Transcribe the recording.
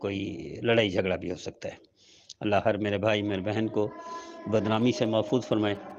کوئی لڑائی جھگڑا بھی ہو سکتا ہے اللہ ہر میرے بھائی میرے بہن کو بدنامی سے محفوظ فرمائے